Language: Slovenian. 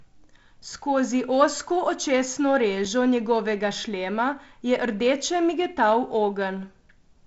Skozi ozko očesno režo njegovega šlema je rdeče migetal ogenj.